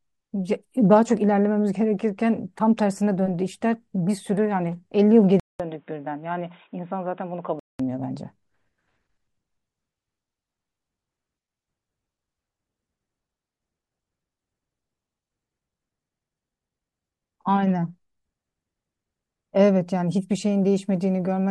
ce- daha çok ilerlememiz gerekirken tam tersine döndü işler. Bir sürü yani 50 yıl geriye döndük birden. Yani insan zaten bunu kabul edemiyor bence. Aynen. Evet yani hiçbir şeyin değişmediğini görmek